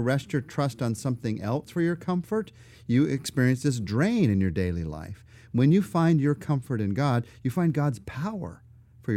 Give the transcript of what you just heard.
rest your trust on something else for your comfort, you experience this drain in your daily life. When you find your comfort in God, you find God's power for